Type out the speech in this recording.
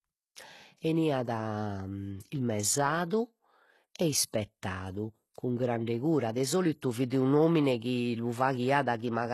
'eniat ismesadu e ispettadu cun grande cura, de solitu fit un'omine chi lu faghiat chi magari